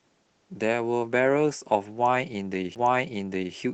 there were barrels of wine in the huge